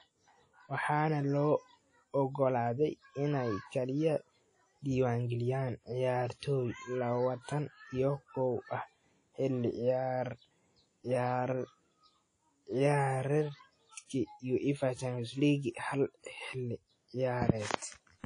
waxaana loo oggolaaday inay kaliya diiwaangeliyan ciyaartoy lawatan iyo kow ah xilli ciyaareedkii UEFA Champions League hal xilli ciyaareed.